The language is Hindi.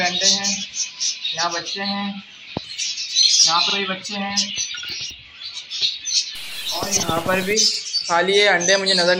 अंडे हैं यहाँ बच्चे हैं यहाँ पर भी बच्चे हैं और यहाँ पर भी खाली ये अंडे मुझे नज़र